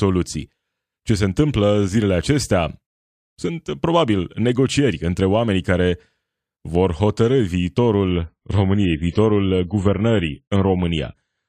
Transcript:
soluții. Ce se întâmplă zilele acestea? Sunt probabil negocieri între oamenii care vor hotărâ viitorul României, viitorul guvernării în România.